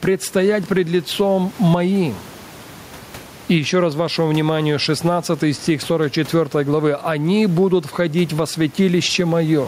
предстоять пред лицом моим». И еще раз вашему вниманию 16 стих 44 главы. «Они будут входить во святилище мое